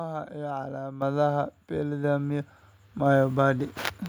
iyo calamadaha Bethlem miyobadi?